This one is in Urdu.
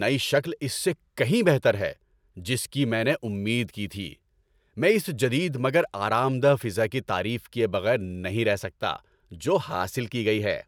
نئی شکل اس سے کہیں بہتر ہے جس کی میں نے امید کی تھی۔ میں اس جدید مگر آرام دہ فضا کی تعریف کیے بغیر نہیں رہ سکتا جو حاصل کی گئی ہے۔